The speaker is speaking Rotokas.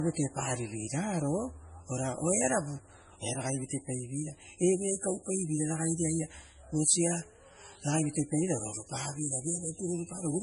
vatepariveira aroo ora oeanovu oea ragai vatepaivera. Oea ikaupaiveira ragaire osia ragai vatei paiveira ra ronipa